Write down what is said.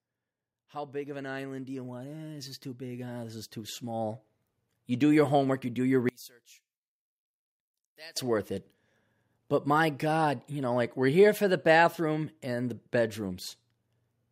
How big of an island do you want? Eh, this is too big. Ah, this is too small. You do your homework. You do your research. That's worth it. But my God, you know, like we're here for the bathroom and the bedrooms